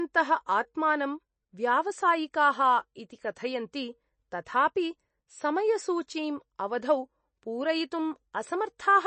भवन्तः आत्मानं व्यावसायिकाः इति कथयन्ति तथापि समयसूचीम् अवधौ पूरयितुम् असमर्थाः